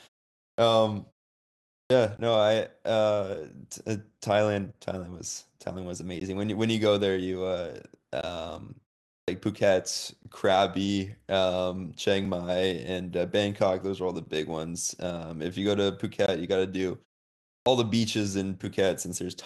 um, yeah, no, I uh t uh, Thailand Thailand was Thailand was amazing. When you when you go there you uh um like Phuket, Krabi, um, Chiang Mai, and uh, Bangkok, those are all the big ones. Um, if you go to Phuket, you got to do all the beaches in Phuket since there's